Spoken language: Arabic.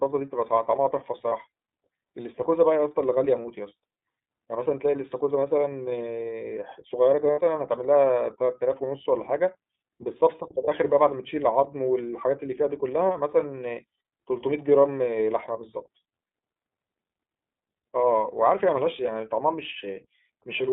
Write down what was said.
الطازه دي بتبقى طعمها تحفه بصراحه الاستاكوزا بقى يا اسطى اللي غاليه موت يا اسطى يعني مثلا تلاقي الاستاكوزا مثلا آه، صغيره كده مثلا هتعمل لها 3000 ونص ولا حاجه بتصفصف في الاخر بقى بعد ما تشيل العظم والحاجات اللي فيها دي كلها مثلا آه، 300 جرام آه، لحمه بالظبط اه وعارف هي ملهاش يعني طعمها مش مش